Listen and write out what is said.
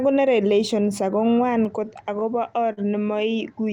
konere lessions ago ngwan kot ago por or nemoiguyogsei.